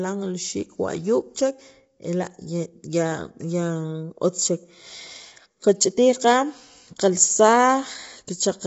qaqilan li xiik' wa yuub' chek ela' ya ya otz chek qach'itij qaj qalsaj kicha ke